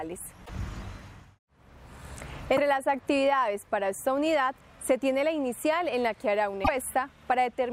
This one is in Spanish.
Entre las actividades para esta unidad se tiene la inicial en la que hará una encuesta para determinar